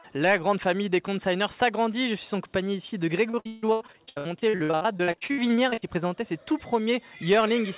La grande famille des consigners s'agrandit. Je suis en compagnie ici de Grégory Guillois qui a monté le haras de la Cuvinière et qui présentait ses tout premiers yearlings